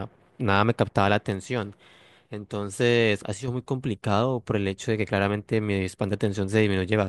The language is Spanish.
nada me captaba la atención. Entonces, ha sido muy complicado por el hecho de que claramente mi span de atención se disminuye